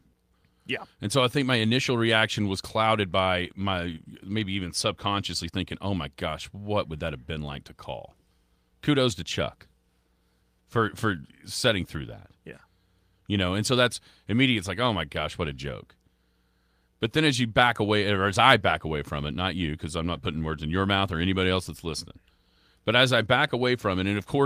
Yeah. And so I think my initial reaction was clouded by my maybe even subconsciously thinking, "Oh my gosh, what would that have been like to call?" Kudos to Chuck for for setting through that. Yeah you know, and so that's immediate. It's like, oh my gosh, what a joke. But then as you back away, or as I back away from it, not you, because I'm not putting words in your mouth or anybody else that's listening. But as I back away from it, and of course